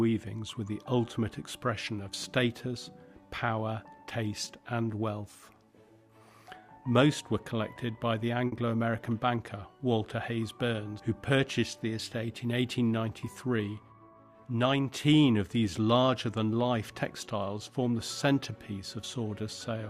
weavings were the ultimate expression of status, power, taste, and wealth. Most were collected by the Anglo American banker Walter Hayes Burns, who purchased the estate in 1893 19 of these larger than life textiles form the centrepiece of Sworders sale,